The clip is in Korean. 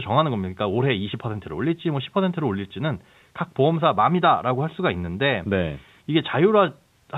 정하는 겁니다. 그러니까 올해 20%를 올릴지 뭐 10%를 올릴지는 각 보험사 맘이다라고 할 수가 있는데 네. 이게 자율화